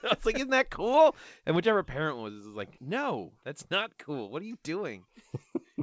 was like, "Isn't that cool?" And whichever parent was, was like, "No, that's not cool. What are you doing?"